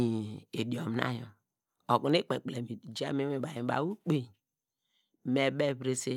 ekpainy idiom na yor okunu ikpe kpilem ijamu inwin baw inwin baw, ukpainy, me be virese